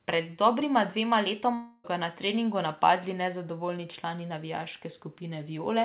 Pred dobrima dvema letoma ga na treningu napadli nezadovoljni člani navijaške skupine Viole